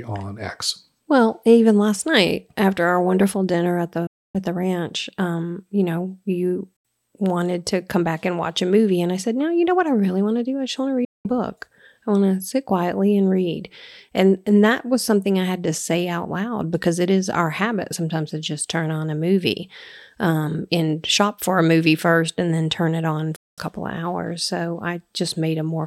on X. Well, even last night after our wonderful dinner at the at the ranch, um, you know, you wanted to come back and watch a movie and I said, "No, you know what I really want to do? I just want to read book. I want to sit quietly and read." And and that was something I had to say out loud because it is our habit sometimes to just turn on a movie um, and shop for a movie first and then turn it on couple of hours. So I just made a more